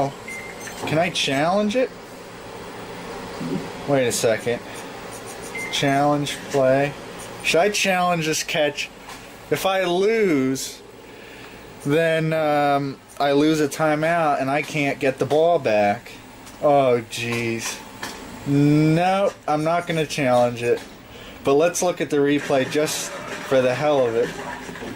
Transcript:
oh, can I challenge it? Wait a second. Challenge play. Should I challenge this catch? If I lose, then um, I lose a timeout and I can't get the ball back. Oh, jeez. No, nope, I'm not going to challenge it. But let's look at the replay just for the hell of it.